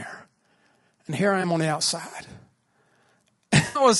there. And here I am on the outside. And was